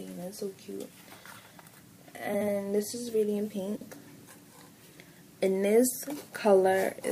It's so cute. And this is Radiant Pink. And this color